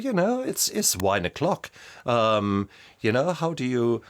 you know, it's it's wine o'clock. Um, you know, how do you